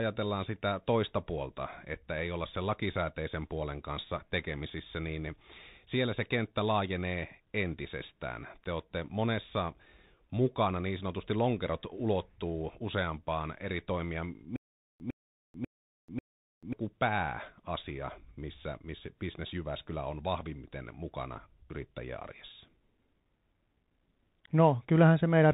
ajatellaan sitä toista puolta, että ei olla sen lakisääteisen puolen kanssa tekemisissä, niin siellä se kenttä laajenee entisestään. Te olette monessa mukana, niin sanotusti lonkerot ulottuu useampaan eri toimijaan. Mikä joku pääasia, missä, missä Business Jyväskylä on vahvimmiten mukana yrittäjien arjessa? No, kyllähän se meidän